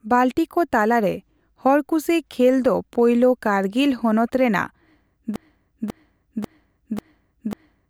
ᱵᱟᱹᱞᱴᱤᱠᱚ ᱛᱟᱞᱟ ᱨᱮ ᱦᱚᱲᱼᱠᱩᱥᱤ ᱠᱷᱮᱞ ᱫᱚ ᱯᱳᱞᱳ, ᱠᱟᱹᱨᱜᱤᱞ ᱦᱚᱱᱚᱛ ᱨᱮᱱᱟᱜ